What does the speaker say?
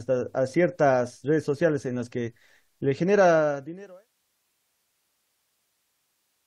hasta a ciertas redes sociales en las que le genera dinero a ellos, ¿no? Y bueno, no creo que sean grandes